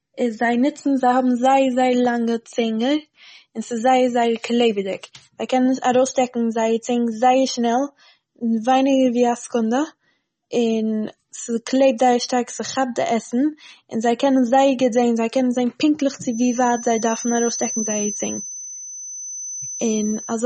איז זיי נוצן, זיי האבן זייער זייער לאנגע צינגער און ס'זייער זייער קלעבעדיג, זיי קענען ארויסשטעקן זייער צונג זייער שנעל אין ווייניגער ווי א סעקונדע און ס'קלעבט זייער שטארק, ס'כאפט די עסן און זיי קענען זייער גוט זעהן זיי קענען זעהן פונקטליך ווי ווייט זיי דארפן צו ארויסשטעקן זייער צונג, און אזוי